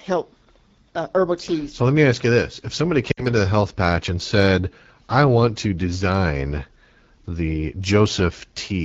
health uh, herbal teas. So let me ask you this: If somebody came into the health patch and said, "I want to design the Joseph tea,"